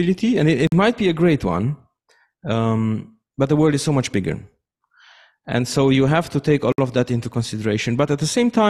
possibility and it, it might be a great one. Um, but the world is so much bigger. And so you have to take all of that into consideration. But at the same time,